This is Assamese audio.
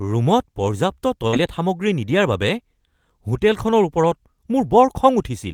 ৰুমত পৰ্যাপ্ত টয়লেট সামগ্ৰী নিদিয়াৰ বাবে হোটেলখনৰ ওপৰত মোৰ বৰ খং উঠিছিল।